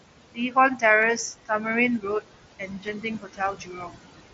Li Hwan Terrace Tamarind Road and Genting Hotel Jurong